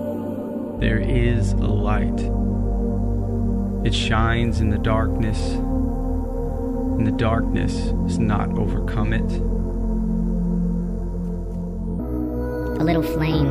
There is a light. It shines in the darkness, and the darkness does not overcome it. A little flame,